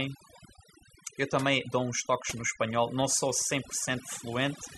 Eu também dou uns toques no espanhol, não sou 100% fluente,